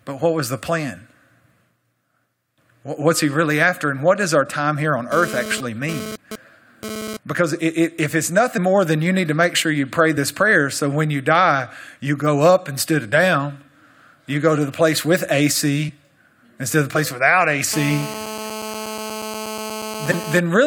But what was the plan? What's he really after? And what does our time here on earth actually mean? Because if it's nothing more than you need to make sure you pray this prayer so when you die, you go up instead of down, you go to the place with AC instead of the place without AC, then, then